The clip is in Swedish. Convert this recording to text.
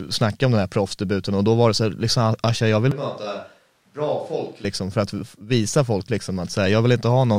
snackade om den här proffsdebuten och då var det så här, liksom ah, Asha jag vill möta bra folk liksom för att visa folk liksom att säga jag vill inte ha någon